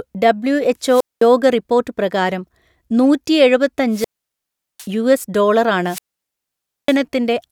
WHO യോഗ report പ്രകാരം നൂറ്റിയെഴുപത്തഞ്ച് US ഡോളറാണ് ഉന്മൂലനത്തിന്റെ